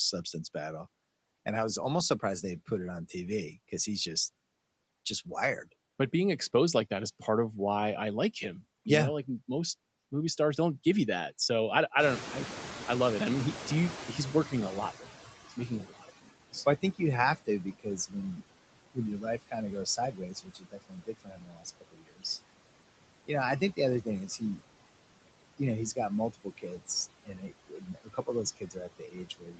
substance battle. And I was almost surprised they put it on TV because he's just, just wired. But being exposed like that is part of why I like him. You yeah. Know, like most movie stars don't give you that. So I, I don't, I, I love it. I mean, he, do you? He's working a lot right now. He's making a lot of movies. Well, I think you have to because when when your life kind of goes sideways, which it definitely did for him the last couple years. You know, I think the other thing is he, you know, he's got multiple kids, and a, and a couple of those kids are at the age where you can